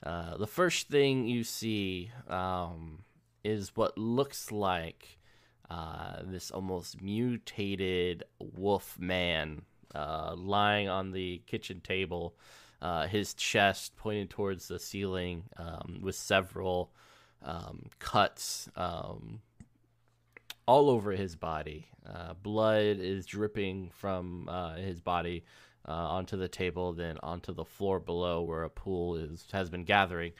Uh, the first thing you see um, is what looks like uh, this almost mutated wolf man uh, lying on the kitchen table, uh, his chest pointed towards the ceiling um, with several um, cuts um, all over his body. Uh, blood is dripping from uh, his body uh, onto the table, then onto the floor below where a pool is has been gathering